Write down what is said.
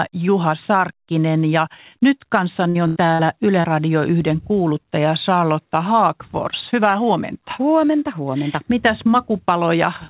Juha Sarkkinen ja nyt kanssani on täällä Yle Radio 1 kuuluttaja Charlotte Haakfors. Hyvää huomenta. Huomenta, huomenta. Mitäs makupaloja